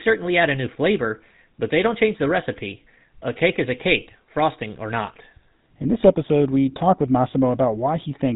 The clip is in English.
certainly add a new flavor, but they don't change the recipe. A cake is a cake, frosting or not. In this episode, we talk with Massimo about why he thinks